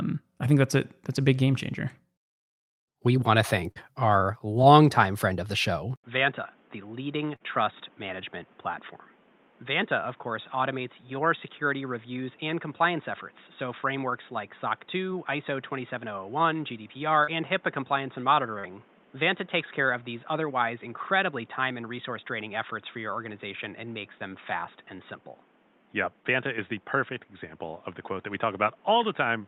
I think that's a that's a big game changer. We want to thank our longtime friend of the show, Vanta, the leading trust management platform. Vanta, of course, automates your security reviews and compliance efforts. So, frameworks like SOC 2, ISO 27001, GDPR, and HIPAA compliance and monitoring. Vanta takes care of these otherwise incredibly time and resource draining efforts for your organization and makes them fast and simple. Yep. Vanta is the perfect example of the quote that we talk about all the time here on